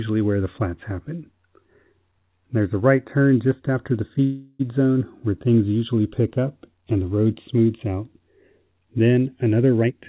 usually where the flats happen. There's a right turn just after the feed zone where things usually pick up and the road smooths out. Then another right to